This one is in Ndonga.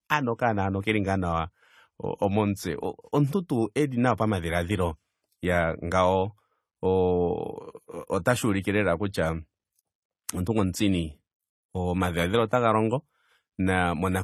ano okanona hano okeli ngaa nawa mo- momutse. omuntu tuu eli nawa pamadhiladhilo? Iyaa ngawo o- o- otashi ulike lela kutya omuntu ngu omutsini omadhiladhilo otaga longo. na